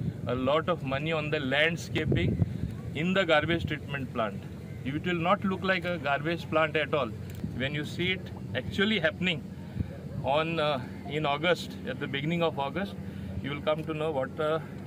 a lot of money on the landscaping in the garbage treatment plant it will not look like a garbage plant at all when you see it actually happening on in August, at the beginning of August, you will come to know what a